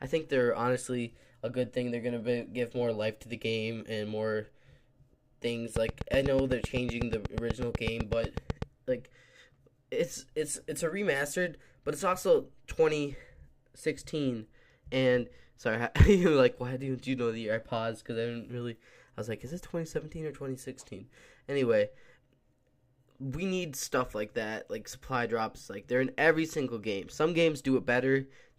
I think they're honestly a good thing. They're going to give more life to the game and more things like I know they're changing the original game, but like it's it's it's a remastered, but it's also 2016 and sorry, you're like, why didn't you know the year I paused? Because I didn't really. I was like, is this 2017 or 2016? Anyway, we need stuff like that, like supply drops. Like they're in every single game. Some games do it better